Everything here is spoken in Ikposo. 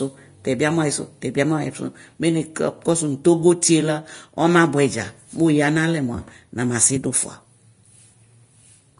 tɛbi amʋ ayisʋ tɛbi amʋ ayisʋ mɛ nakɔ togoti ela ɔma bʋɛ dʒa mʋe yamalɛ mʋa namasi dʋ fʋa